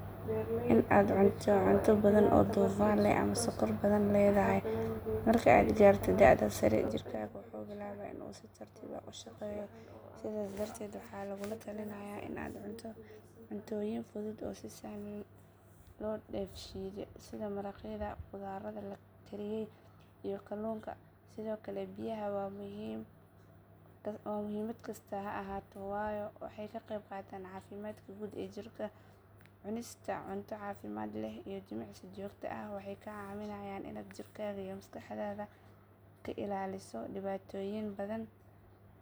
in aad cunto badan oo dufan leh ama sonkor badan leedahay. Marka aad gaarto da’da sare jirkaagu wuxuu bilaabaa in uu si tartiib ah u shaqeeyo sidaas darteed waxaa lagula talinayaa in aad cunto cuntooyin fudud oo si sahlan loo dheefshiido sida maraqyada, khudradda la kariyey, iyo kalluunka. Sidoo kale biyaha waa muhiim da’ kasta ha ahaato, waayo waxay ka qayb qaataan caafimaadka guud ee jirka. Cunista cunto caafimaad leh iyo jimicsiga joogtada ah waxay kaa caawinayaan in aad jirkaaga iyo maskaxdaada ka ilaaliso dhibaatooyin badan oo